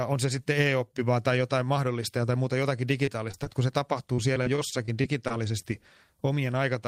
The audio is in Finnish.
on se sitten e-oppivaa tai jotain mahdollista tai muuta jotakin digitaalista, että kun se tapahtuu siellä jossakin digitaalisesti omien aikataulujen